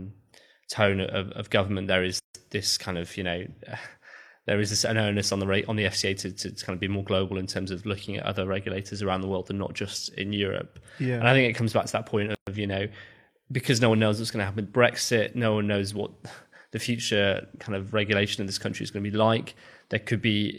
tone of, of government, there is this kind of you know. there is this an onus on the rate on the FCA to, to, kind of be more global in terms of looking at other regulators around the world and not just in Europe. Yeah. And I think it comes back to that point of you know because no one knows what's going to happen with Brexit, no one knows what the future kind of regulation in this country is going to be like. There could be